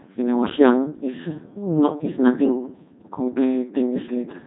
when I was young is not is nothing compare ten years later